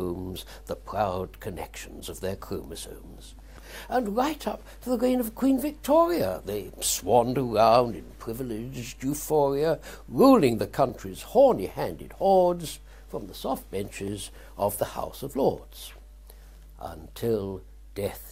homes, the proud connections of their chromosomes and right up to the reign of Queen Victoria. They swanned around in privileged euphoria, ruling the country's horny-handed hordes from the soft benches of the House of Lords. Until death